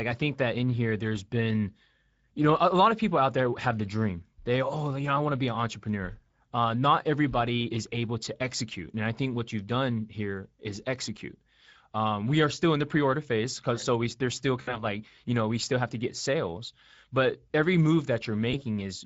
I think that in here there's been, you know, a lot of people out there have the dream. They, oh, you know, I want to be an entrepreneur. Uh, not everybody is able to execute. And I think what you've done here is execute. Um, we are still in the pre-order phase, cause right. so we there's still kind like you know we still have to get sales, but every move that you're making is